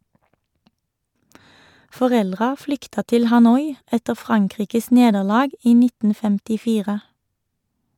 Foreldra flykta til Hanoi etter Frankrikes nederlag i 1954.